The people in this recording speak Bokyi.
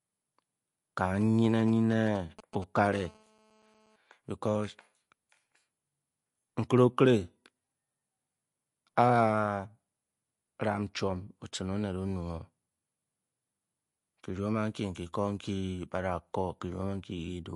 ka yen ne yen okara because mgel okele a yam chom oten and ohamo ke leam achi mbe ba kur ke